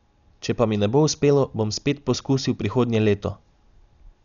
Če pa mi ne bo uspelo, bom spet poskusil prihodnje leto.